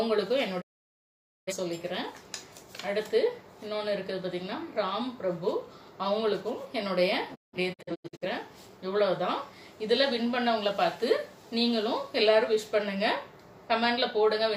அவங்களுக்கும் என்னுடைய சொல்லிக்கிறேன் அடுத்து இன்னொன்று இருக்குது பார்த்திங்கன்னா ராம் பிரபு அவங்களுக்கும் என்னுடைய நன்றியை தெரிவிச்சுக்கிறேன் இவ்வளோதான் இதில் வின் பண்ணவங்களை பார்த்து நீங்களும் எல்லோரும் விஷ் பண்ணுங்கள் கமெண்டில் போடுங்க